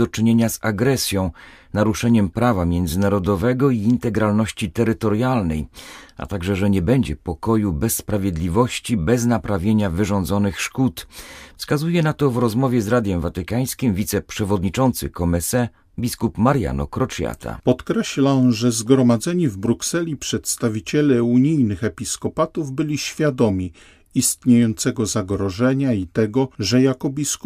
do czynienia z agresją, naruszeniem prawa międzynarodowego i integralności terytorialnej, a także, że nie będzie pokoju bez sprawiedliwości, bez naprawienia wyrządzonych szkód. Wskazuje na to w rozmowie z Radiem Watykańskim wiceprzewodniczący Komese biskup Mariano Crociata. Podkreślę, że zgromadzeni w Brukseli przedstawiciele unijnych episkopatów byli świadomi istniejącego zagrożenia i tego, że jako biskupi